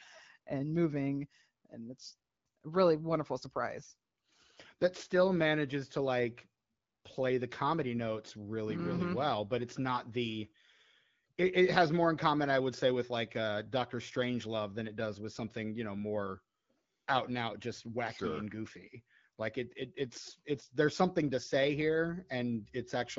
and moving and it's really wonderful surprise. That still manages to like play the comedy notes really mm-hmm. really well but it's not the it, it, has more in common i would say with like uh dr strangelove than it does with something you know more out and out just wacky sure. and goofy like it, it it's it's there's something to say here and it's